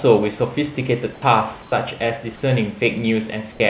so with sophisticated tasks such as discerning fake news and